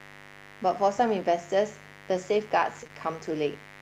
but for some investors the safeguards come too late